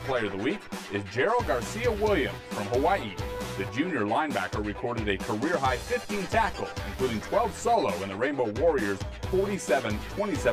Player of the Week is Jerrol Garcia Williams from Hawaii the junior linebacker recorded a career-high 15 tackles, including 12 solo in the Rainbow Warriors' 47-27